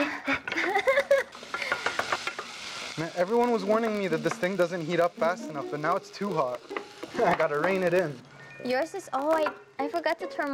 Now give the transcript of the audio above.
Man, everyone was warning me that this thing doesn't heat up fast enough, but now it's too hot. I gotta rein it in. Yours is, oh, I, I forgot to turn